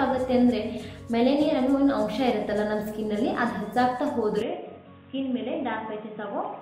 ಯಾಕಾಗುತ್ತೆ ಅಂದರೆ ಮೆಲೆನಿಯರ್ ಅನ್ನೋ ಒಂದು ಅಂಶ ಇರುತ್ತಲ್ಲ ನಮ್ಮ ಸ್ಕಿನ್ನಲ್ಲಿ ಅದು ಹೆಚ್ಚಾಗ್ತಾ ಹೋದರೆ ಸ್ಕಿನ್ ಮೇಲೆ ಡಾರ್ಕ್ ಪ್ಯಾಚಸ್ ಆಗೋ